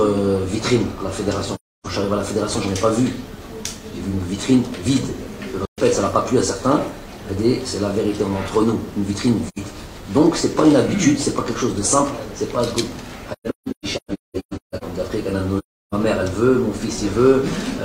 euh, vitrine à la fédération. Quand je à la fédération, je n'en ai pas vu. J'ai vu une vitrine vide. Je le répète, ça n'a pas plu à certains. C'est la vérité entre nous, une vitrine vide. Donc, ce n'est pas une habitude, ce n'est pas quelque chose de simple, c'est pas à la belle d'Afrique, ma mère elle veut, mon fils il veut,